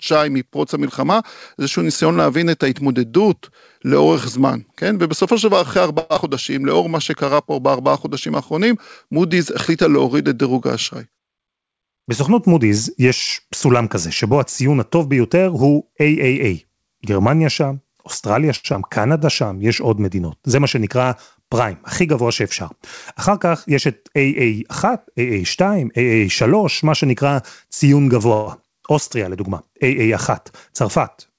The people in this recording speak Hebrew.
חודשיים מפרוץ המלחמה, זה איזשהו ניסיון להבין את ההתמודדות לאורך זמן, כן? ובסופו של דבר אחרי ארבעה חודשים, לאור מה שקרה פה בארבעה חודשים האחרונים, מודי'ס החליטה להוריד את דירוג האשראי. בסוכנות מודי'ס יש סולם כזה, שבו הציון הטוב ביותר הוא AAA, גרמניה שם, אוסטרליה שם, קנדה שם, יש עוד מדינות. זה מה שנקרא פריים, הכי גבוה שאפשר. אחר כך יש את AA1, AA2, AA3, מה שנקרא ציון גבוה. אוסטריה לדוגמה, AA1, צרפת,